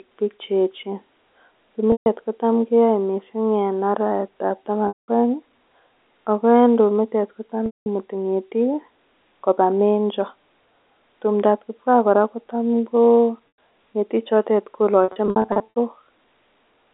bik cheyechen. Tumitet kotam keyoe missing en arawetab taman oengi ako en tumitet kotam kimuti ngetik kii koba mencho. Tumdap kipkaa Koraa kotam koo ngetik chotet koloche makatik